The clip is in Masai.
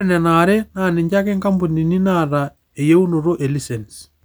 Ore nena are naaninje ake inkampunini naata eyieunoto e lisens.